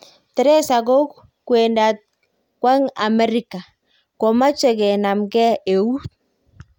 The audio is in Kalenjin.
Theresa kokowendat kwang amerika, komache kenamng'e eut